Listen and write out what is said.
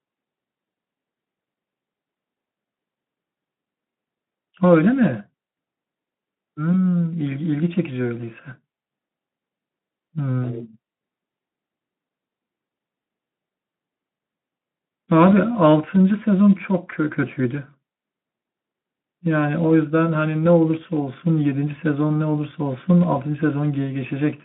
Ha, öyle mi? Hmm, ilgi, ilgi çekici öyleyse. Hmm. Evet. Abi altıncı sezon çok kö- kötüydü. Yani o yüzden hani ne olursa olsun yedinci sezon ne olursa olsun altıncı sezon ge- geçecekti.